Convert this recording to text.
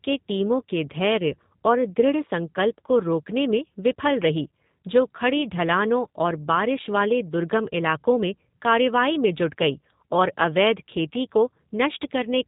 के टीमों के धैर्य और दृढ़ संकल्प को रोकने में विफल रही, जो खड़ी ढलानों और बारिश वाले दुर्गम इलाकों में कार्रवाई में जुट गई और अवैध खेती को नष्ट करने